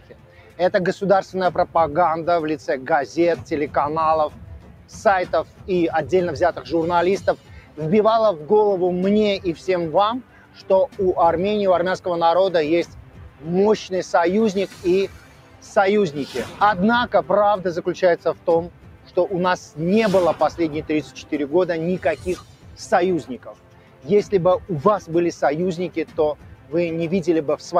Это государственная пропаганда в лице газет, телеканалов, сайтов и отдельно взятых журналистов вбивала в голову мне и всем вам, что у Армении, у армянского народа есть мощный союзник и союзники. Однако правда заключается в том, что у нас не было последние 34 года никаких союзников. Если бы у вас были союзники, то вы не видели бы в